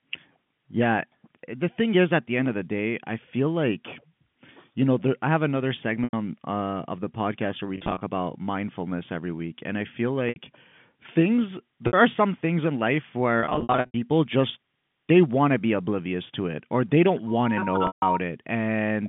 yeah. The thing is, at the end of the day, I feel like you know there, i have another segment on uh, of the podcast where we talk about mindfulness every week and i feel like things there are some things in life where a lot of people just they want to be oblivious to it or they don't want to know uh-huh. about it and